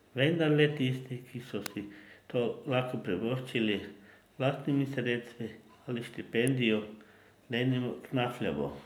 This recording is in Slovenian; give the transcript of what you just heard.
Vendar le tisti, ki so si to lahko privoščili z lastnimi sredstvi ali s štipendijo, denimo Knafljevo.